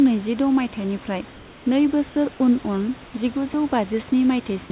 नैजिद' मायथाइनिफ्राय नै बोसोर उन उन जिगुजौ बाजिस्नि मायथाइसिम